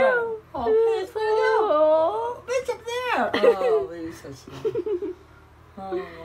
do. Oh, please, where oh. Bitch, up there! Oh, so Snow. Oh, my.